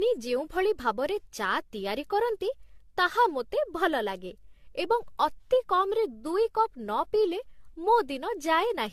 ଯେଉଁଭଳି ଭାବରେ ଚା' ତିଆରି କରନ୍ତି, ତାହା ମୋତେ ଭଲ ଲାଗେ ଏବଂ ଅତିକମ୍‌ରେ ଦୁଇ କପ୍ ନ ପିଇଲେ ମୋ ଦିନ ଯାଏ